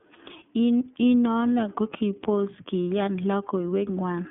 Inonon kikobos kiyan lokowek ngwak.